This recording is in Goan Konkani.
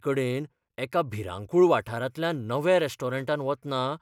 रातीकडेन एका भिरांकूळ वाठारांतल्यान नव्या रेस्टॉरंटांत वतना